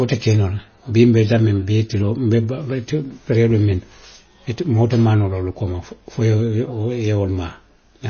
te ke noo la. Bii nbe daamiŋ, bii tiloo, nbe, nbe ti, nbe periyoodoo miŋ na, ite, moo te maa noo la wolu kooma fo ye wolu maa.